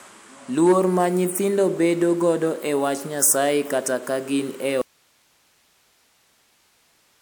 Luor ma nyithindo bedo godo e wach Nyasaye kata ka gin e